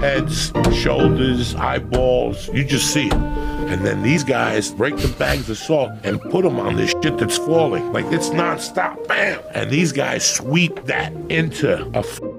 heads, shoulders, eyeballs. You just see it. And then these guys break the bags of salt and put them on this shit that's falling. Like it's nonstop. Bam! And these guys sweep that into a